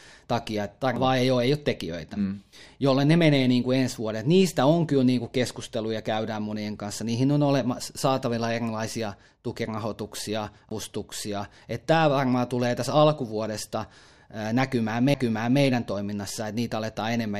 takia, että tarkoittaa mm. vaan ei ole, ei ole tekijöitä, mm. jolle ne menee niin kuin ensi vuodet. Niistä on kyllä niin kuin keskusteluja käydään monien kanssa, niihin on olemassa saatavilla erilaisia tukirahoituksia, avustuksia, että tämä varmaan tulee tässä alkuvuodesta näkymään meidän toiminnassa, että niitä aletaan enemmän